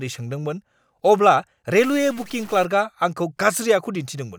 सोंदोंमोन अब्ला railway booking क्लार्कआ आंखौ गाज्रि आखु दिनथिदोंमोन।